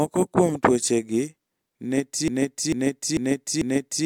moko kuom tuoche gi netiere